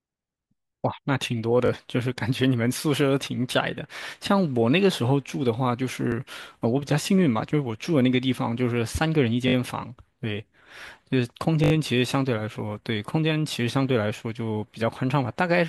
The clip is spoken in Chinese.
哇，那挺多的，就是感觉你们宿舍都挺窄的。像我那个时候住的话，就是，呃，我比较幸运吧，就是我住的那个地方就是三个人一间房，对，就是空间其实相对来说，对，空间其实相对来说就比较宽敞吧。大概